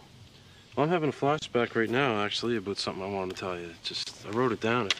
Well, I'm having a flashback right now, actually, about something I wanted to tell you. Just, I wrote it down, I